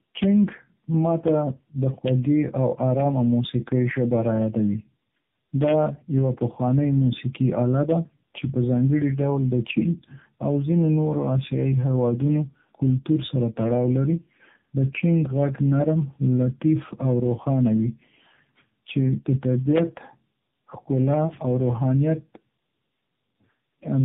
چنګ ما ته د خوږې او آرامه موسیقۍ ژبه رايادوي. دا یو پخوانی موسیقي آله ده چې په ځانګړي ډول د چین او ځینو نورو آسیایي هېوادونو کلتور سره تړاو لري. د چنګ غږ نرم، لطیف او روښانه وي، چې د طبیعت ښکلا او روحانیت